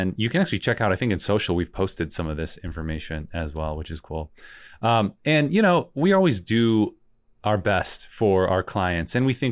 you can actually check out, I think in social, we've posted some of this information as well, which is cool. Um, and, you know, we always do our best for our clients and we think